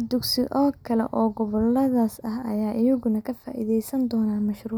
dugsi oo kale oo gobolkaas ah ayaa iyaguna ka faa'iidaysan doona mashruuca.